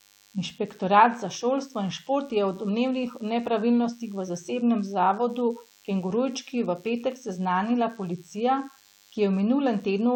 Inšpektorat za šolstvo in šport je o domnevnih nepravilnostih v zasebnem zavodu Kengurujčki v petek seznanila policija, ki je v minulem tednu